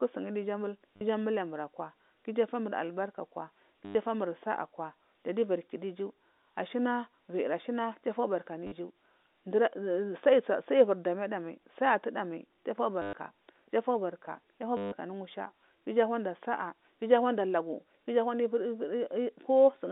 kul sundowu da abana mina suku kul u ju amulyaniwi uju amuliya mir a kwa albarka akwa ga uju ahumu saa akwa jan duya uvirikiduwo ujuwo ashina viyiri ashina uju afuwoharka anu ujuwo dura saiyi sayiviridamida mai sugi atuda mai uju fuwobarka ujuwofubarka anu musha u ju uhuda saa uju ahuda logu uju ahuda uviriviri ko sun